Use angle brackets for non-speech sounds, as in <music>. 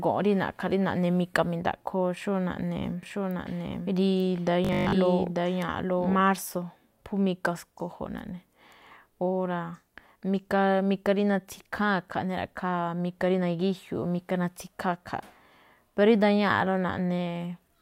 go̱nꞌ <noise> rí na̱ꞌkha̱ go̱nꞌ ri naꞌne mika mi̱ndaꞌkho, xó naꞌne rí ndañáa̱ꞌlóꞌ márso̱, phú mika sko̱jo̱o̱ naꞌne. Ora mika mika rí natsikháán a̱kha̱ꞌ naꞌne ra̱ꞌkhá rí nagíjiu̱u̱ꞌ rí mika rí natsikháa a̱kha̱ꞌ. <noise> rí ndañáaꞌlóꞌ naꞌnee